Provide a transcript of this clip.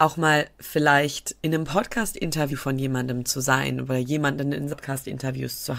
auch mal vielleicht in einem Podcast-Interview von jemandem zu sein oder jemanden in Podcast-Interviews zu